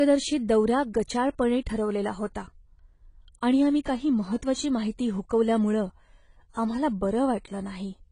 मार्गदर्शित दौरा गचाळपणे ठरवलेला होता आणि आम्ही काही महत्त्वाची माहिती हुकवल्यामुळं आम्हाला बरं वाटलं नाही.